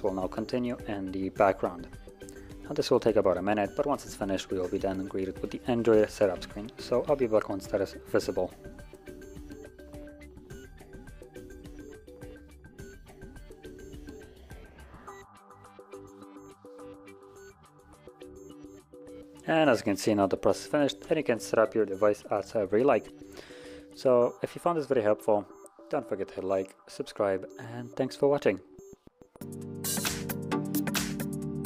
will now continue in the background. Now this will take about a minute, but once it's finished we will be then greeted with the Android setup screen, so I'll be back once that is visible. And as you can see now the process is finished and you can set up your device as however you like. So if you found this very helpful, don't forget to hit like, subscribe and thanks for watching.